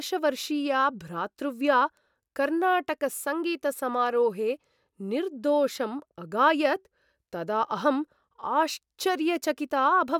वर्षीया भ्रातृव्या कर्नाटकसङ्गीतसमारोहे निर्दोषम् अगायत् तदा अहम् आश्चर्यचकिता अभवम्।